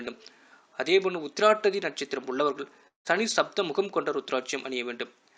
வேண்டும் அதேபோன்று உத்திராட்டதி நட்சத்திரம் உள்ளவர்கள் சனி சப்த முகம் கொண்ட ருத்ராட்சியம் அணிய வேண்டும்